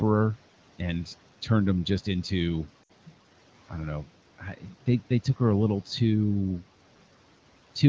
emperor and turned him just into I don't know. I, they they took her a little too too